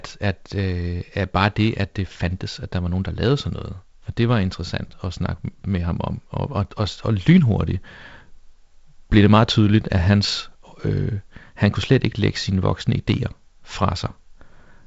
at, at, øh, at bare det, at det fandtes, at der var nogen, der lavede sådan noget. Og det var interessant at snakke med ham om. Og, og, og, og lynhurtigt blev det meget tydeligt, at hans, øh, han kunne slet ikke lægge sine voksne idéer fra sig.